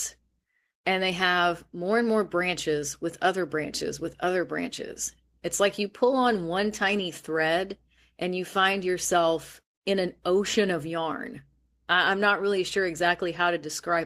and they have more and more branches with other branches with other branches. It's like you pull on one tiny thread and you find yourself in an ocean of yarn. I- am not really sure exactly how to describe